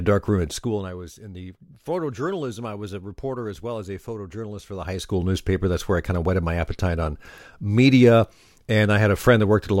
a dark room at school, and I was in the photojournalism. I was a reporter as well as a photojournalist for the high school newspaper. That's where I kind of whetted my appetite on media. And I had a friend that worked at a